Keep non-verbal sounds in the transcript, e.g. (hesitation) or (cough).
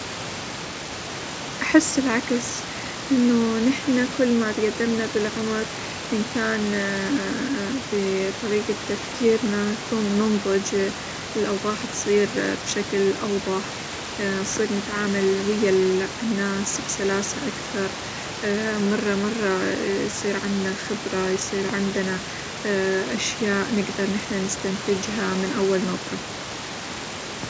أحس العكس إنه نحنا كل ما تقدمنا بالعمر إن كان (hesitation) بطريقة تفكيرنا -تن- ننظج، الأوظاع تصير بشكل أوظح، (hesitation) نصير نتعامل ويا -ال- الناس بسلاسة أكثر، (hesitation) مرة مرة يصير عندنا خبرة، يصير عندنا (hesitation) أشياء نقدر نحنا نستنتجها من أول نظرة.